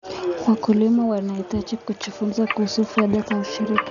Wakulima wanahitaji kujifunza kuhusu faida za ushirika.